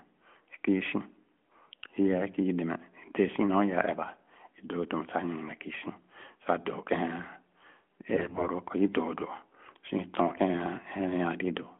i küsi, ii´e kü demɛ, meh dẽẽsi nɔ i´yaa ɛbà, i dõõ dum sah nyorne kü si sah dõõ kẽn é ibɔlõõ kɔ i dõọ dõ, sor tɔɔn kẽn é á nia ah dõ,